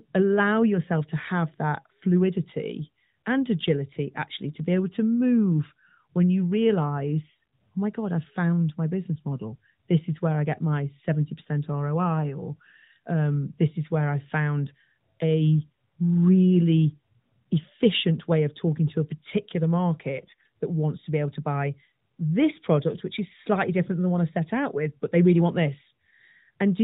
allow yourself to have that fluidity and agility actually to be able to move when you realize, oh my God, I've found my business model. This is where I get my 70% ROI, or um, this is where I found a really efficient way of talking to a particular market that wants to be able to buy this product, which is slightly different than the one I set out with, but they really want this. And do